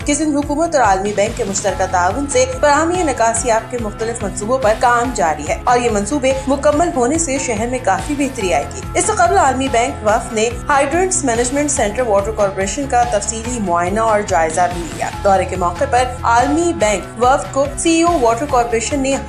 की सिंध हुकूमत और आलमी बैंक के मुश्तर ताउन ऐसी फरहमी निकासी आप के मुख्तलिफ मनसूबों आरोप काम जारी है और ये मनसूबे मुकम्मल होने ऐसी शहर में काफी बेहतरी आएगी इससे कबल आलमी बैंक वफ ने hydrants management centre water corporation का तफसी मुआयना और जायजा भी लिया दौरे के मौके आरोप आलमी बैंक वफ को सीईओ वाटर कारपोरेशन ने